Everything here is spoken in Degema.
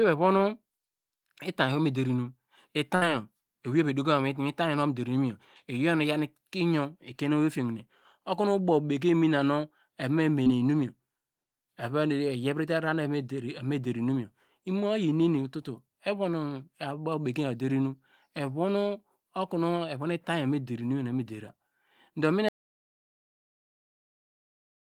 evonu itany evome deroinum itany yor ewei evo edokoma mu itany yor nu eva medero inum yor iyor nu iyor ikienu owei ofiehine okonn ubow bekein mina nu ova me mene iyor eyervrite arara nu evo me der inum yor imu ayaneri ututu evon ubow bekein evoderoinum evo nu okonu evon itany yor evome der inum yor mi